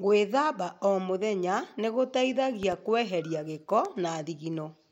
Gwíthamba o mũthenya nĩ gũteithagia kweheria gĩko na thigino.